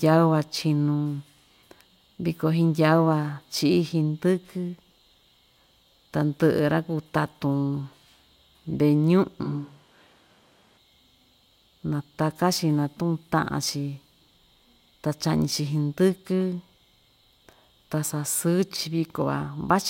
hndyau van chinù viko hndyaun van chi'i hndɨkɨ tandɨ'ɨ ra‑kuu tatun ve'e ñu'un nataka‑chi natu'un ta'an‑chi ta cha'ñi‑chi hndɨkɨ ta sa sɨɨ‑chi viko van vachi